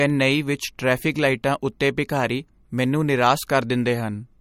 ਚੇਨੱਈ ਵਿੱਚ ਟ੍ਰੈਫਿਕ ਲਾਈਟਾਂ ਉੱਤੇ ਭਿਖਾਰੀ ਮੈਨੂੰ ਨਿਰਾਸ ਕਰ ਦਿੰਦੇ ਹਨ।